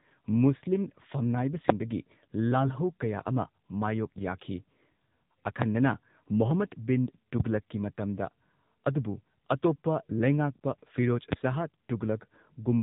ꯃꯨꯁꯂꯤꯝ ꯐꯝꯅꯥꯏꯕꯁꯤꯡꯗꯒꯤ ꯂꯥꯜꯍꯧ ꯀꯌꯥ ꯑꯃ ꯃꯥꯌꯣꯛ ꯌꯥꯈꯤ꯫ ꯑꯈꯟꯅꯅ ꯃꯨꯍꯝꯃꯗ ꯕꯤꯟ ꯇꯨꯘꯂꯛꯀꯤ ꯃꯇꯝꯗ ꯑꯗꯨꯕꯨ ꯑꯇꯣꯞꯄ ꯂꯩꯉꯥꯛꯄ ꯐꯤꯔꯣꯖ ꯁꯥꯍ ꯇꯨꯘꯂꯛꯒꯨꯝꯕꯒꯤ